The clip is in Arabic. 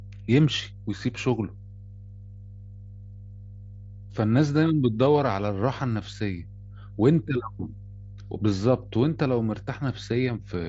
يمشي ويسيب شغله فالناس دايما بتدور على الراحة النفسية وانت لو بالظبط وانت لو مرتاح نفسيا